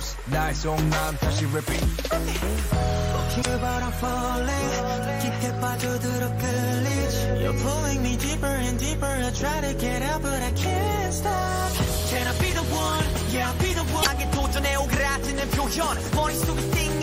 나의 속마음 다시 repeat Looking you but I'm falling 깊게 빠져들어 끌리지 You're pulling me deeper and deeper I try to get out but I can't stop can I be the one? Yeah, I'll be the one 무모하게 도전해 오그라지는 표현 머릿속이 띵하고